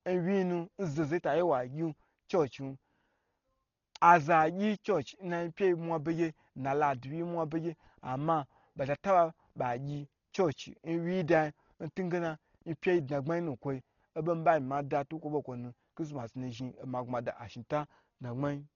hi yi nu n zaho zaho yi taye gyi churchin, aza gyi church n na yin pye yi mwa be gyi n na ldiwyi yi mwa be gye ama ba ta ta ba ba gyi in wyi yi da yin ntugena yif ye yi dna gbma yi nu nkwo yi, obo mi ba myi ma da tu kwo tukwo nu nun chrisimas nu zhin omi yipye yi ashin ta dna gbma yi